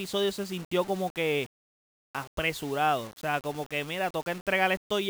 episodio se sintió como que apresurado. O sea, como que mira, toca entregar esto